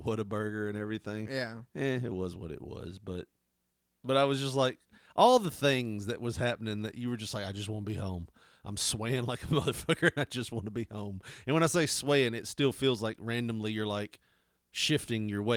Whataburger and everything. Yeah. Eh, it was what it was, but but I was just like all the things that was happening that you were just like, I just want to be home. I'm swaying like a motherfucker and I just want to be home. And when I say swaying, it still feels like randomly you're like shifting your weight